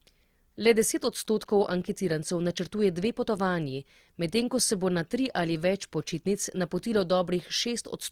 Le deset odstotkov anketirancev načrtuje dve potovanji, medtem ko se bo na tri ali več počitnic napotilo dobrih šest